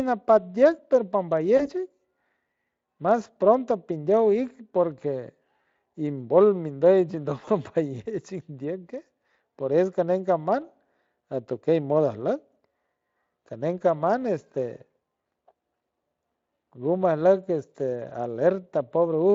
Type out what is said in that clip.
naman pandied pera panballeshe más pronto pan pindio ik porque inbol mind y chindoy chindieque por eso caney caman atokey mode asloc caney caman este gumos mas loc este alerta pobre